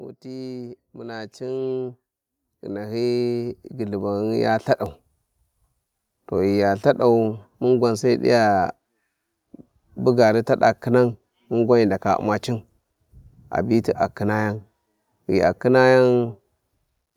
wuti muna cin ghi nshyi gulkübughum ya thadaiu to ghi ya Ithadau mum gwan sai ghi diya bugara tada khinan mun gwan ghi ndaka u'ma cin abiti a khinayan ghi a khinayan